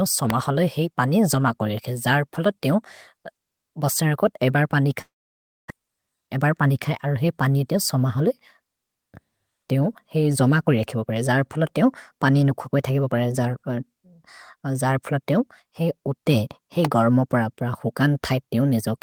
सम हलोइ हेइ पनि जम कोरिअखे। जर् फुल तेउन्। भसरकोत् एबर् पनि एबर् पनि खै। अर् हेइ पनि तेउन्। सम हलोइ तेउन्। हेइ जम कोरिअखे बपर। जर् फुल तेउन्। पनि इनु खुक्वे थके बपर। जर् फुल तेउन्। हेइ उते हेइ गर्म प्र प्र खुकन् थै तेउन्। जितु